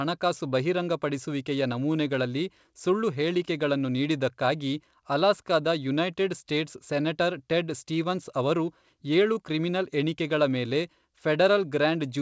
ಹಣಕಾಸು ಬಹಿರಂಗಪಡಿಸುವಿಕೆಯ ನಮೂನೆಗಳಲ್ಲಿ ಸುಳ್ಳು ಹೇಳಿಕೆಗಳನ್ನು ನೀಡಿದ್ದಕ್ಕಾಗಿ ಅಲಾಸ್ಕಾದ United States senator Ted Stevens ಅವರು ಏಳು ಕ್ರಿಮಿನಲ್ ಎಣಿಕೆಗಳ ಮೇಲೆ ಫೆಡರಲ್ ಗ್ರ್ಯಾಂಡ್